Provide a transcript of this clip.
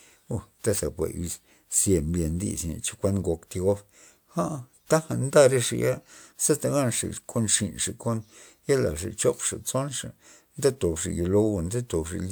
o zap tap wiz ze mbyen dis chokuan ngok thi gob a taja nda rexa xe taganxa re kon xinxa kon yelaxa chop xa tson xa nda tobxa yolo'u ndetobxa liz